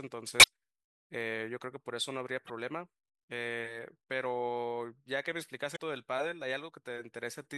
Entonces, eh, yo creo que por eso no habría problema. Eh, pero ya que me explicaste tanto del pádel, ¿hay algo que te interese a ti